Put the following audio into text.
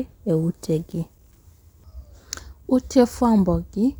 e utegi. Ute fuambogi